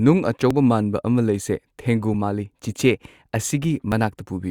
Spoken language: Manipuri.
ꯅꯨꯡ ꯑꯆꯧꯕ ꯃꯥꯟꯕ ꯑꯃ ꯂꯩꯁꯦ ꯊꯦꯡꯒꯨ ꯃꯥꯜꯂꯤ ꯆꯤꯆꯦ ꯑꯁꯤꯒꯤ ꯃꯅꯥꯛꯇ ꯄꯨꯕꯤꯌꯨ